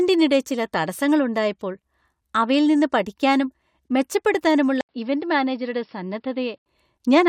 ഇവന്‍റിനിടെ ചില തടസ്സങ്ങൾ ഉണ്ടായപ്പോൾ, അവയിൽ നിന്ന് പഠിക്കാനും ,മെച്ചപ്പെടുത്താനുമുള്ള ഇവന്റ് മാനേജരുടെ സന്നദ്ധതയെ ഞാൻ